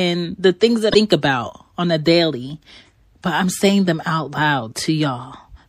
in the things that think about on a daily. But I'm saying them out loud to y'all.